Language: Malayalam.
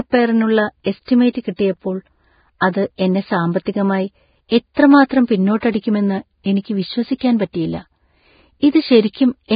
റിപ്പെയറിനുള്ള എസ്റ്റിമേറ്റ് കിട്ടിയപ്പോൾ, അത് എന്നെ സാമ്പത്തികമായി എത്രമാത്രം പിന്നോട്ടടിക്കുമെന്ന് എനിക്ക് വിശ്വസിക്കാൻ പറ്റിയില്ല . ഇത് ശരിക്കും